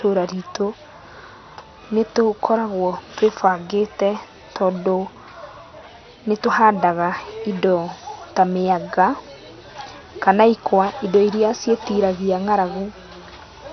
itũra ritũ nĩ tũkoragwo twĩbangĩte tondũ nĩ tũhandaga indo ta mĩanga, kana ikwa, indo irĩa ciĩtiragia ngaragu,